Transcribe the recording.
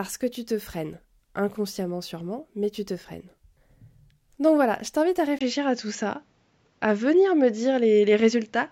parce que tu te freines. Inconsciemment sûrement, mais tu te freines. Donc voilà, je t'invite à réfléchir à tout ça, à venir me dire les, résultats